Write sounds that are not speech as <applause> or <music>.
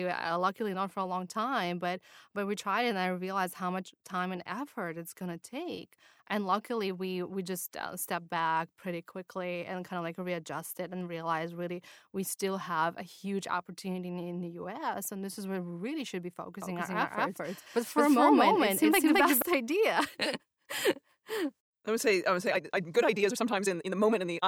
uh, luckily not for a long time, but but we tried it, and I realized how much time and effort it's going to take. And luckily, we we just uh, stepped back pretty quickly and kind of like readjusted and realized really we still have a huge opportunity in the U.S. and this is where we really should be focusing our efforts. But for a moment, it seemed like the best <laughs> idea. <laughs> I would say I would say I, I good ideas are sometimes in in the moment in the eye